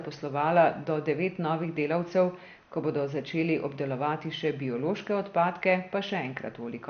zaposlovala do devet novih delavcev, ko bodo začeli obdelovati še biološke odpadke, pa še enkrat toliko.